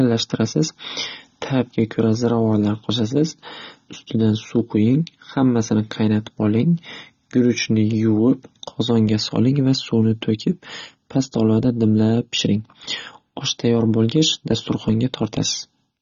aralashtirasiz. Tabga ko'ra ziravorlar qo'shasiz, ustidan suv quying hammasini qaynatib oling, guruchni yuvib qozonga soling va suvni to'kib past olovda dimlaab pishiring. Osh tayyor bo'lgach dasturxonga tortasiz.